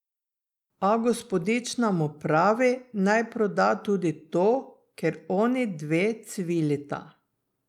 A gospodična mu pravi, naj proda tudi to, ker oni dve cvilita.